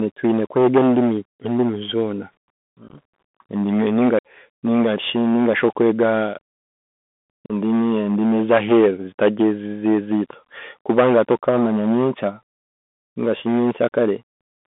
twine kwega endimi, endimi zoona endimi ninga ningashi ningashi okwega endimi, endimi ez’aheeru zitari ezi eziitu kubanga tookaamanya nyenkya ningashi nyensakare,